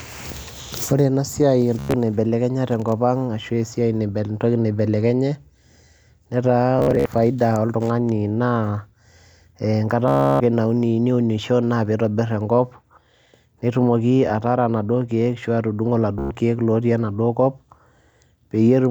Ore ena siai entoki naibelekenya te nkop aang' ashu esiai entoki naibelekenye netaa ore faida oltung'ani naa enkata pookin nauni niunisho naa piitobir enkop netumoki ataara naduo keek ashu atudung'o laduo keek lotii enaduo kop peyie